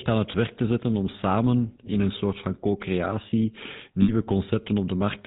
aan het werk te zetten om samen in een soort van co-creatie nieuwe concepten op de markt